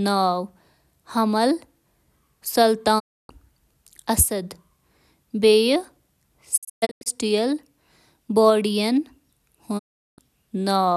تہٕ زٕ آئس جنات ,یورینس